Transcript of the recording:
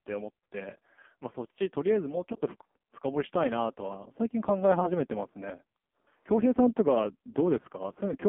て思って、まあ、そっち、とりあえずもうちょっとふ深掘りしたいなとは、最近考え始めてますね。京平さんとかどうですかそういうの興